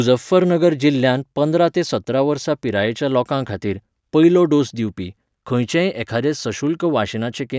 मुझफ्फरनगर जिल्ल्यांत पंदरा ते सतरा वर्सां पिरायेच्या लोकां खातीर, पयलो डोस दिवपी, खंयचेंय एखाद्रें सशुल्क वाशिनाचें